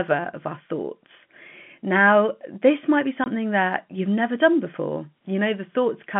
of our thoughts. Now, this might be something that you've never done before. You know, the thoughts come